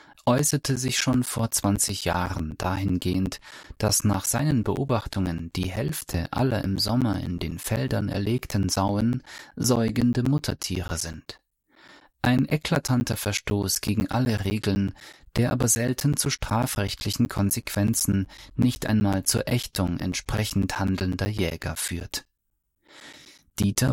äußerte sich schon vor 20 Jahren dahingehend, dass nach seinen Beobachtungen die Hälfte aller im Sommer in den Feldern erlegten Sauen säugende Muttertiere sind. Ein eklatanter Verstoß gegen alle Regeln, der aber selten zu strafrechtlichen Konsequenzen, nicht einmal zur Ächtung entsprechend handelnder Jäger führt. Dieter